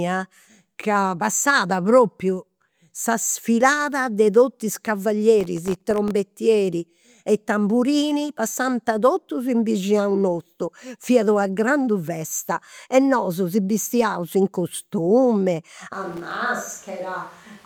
ca passat propriu sa sfilada de totus is cavallieris e trombettieri e tamburini passant totus in nostru. Fiat una grandu festa e nosu si bistiaus in costume, a maschera,